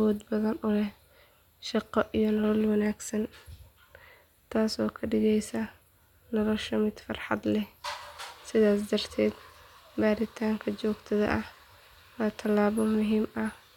awood badan u leh shaqo iyo nolol wanaagsan, taasoo ka dhigaysa nolosha mid farxad leh. Sidaas darteed baaritaanka joogtada ah waa tallaabo muhiim ah